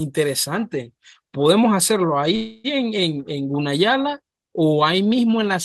interesante. Podemos hacerlo ahí en, en, en Gunayala o ahí mismo en la